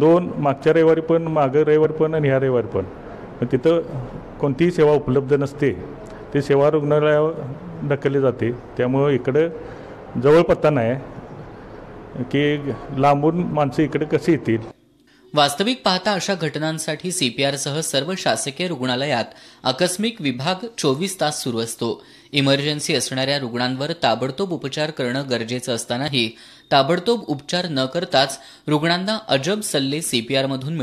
दोन मागच्या रविवारी पण मागं रविवारी पण आणि ह्या रविवारी पण तिथं कोणतीही सेवा उपलब्ध नसते ते सेवा रुग्णालयावर ढकलली जाते त्यामुळं इकडं जवळ पत्ता नाही की लांबून माणसं इकडे कसे येतील वास्तविक पाहता अशा घटनांसाठी सी पी आरसह सर्व शासकीय रुग्णालयात आकस्मिक विभाग चोवीस तास सुरू असतो इमर्जन्सी असणाऱ्या रुग्णांवर ताबडतोब उपचार करणं गरजेचं असतानाही ताबडतोब उपचार न करताच रुग्णांना अजब सल्ले सी पी आरमधून